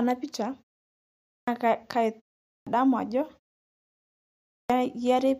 ana picha naa ka kaitadamu ajo kayiari